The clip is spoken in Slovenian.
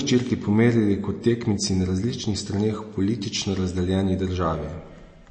hčerki pomerili kot tekmici na različnih straneh v politično razdeljeni državi.